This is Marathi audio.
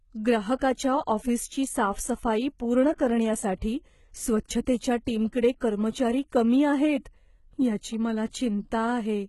ग्राहकाच्या ऑफिसची साफसफाई पूर्ण करण्यासाठी स्वच्छतेच्या टीमकडे कर्मचारी कमी आहेत याची मला चिंता आहे.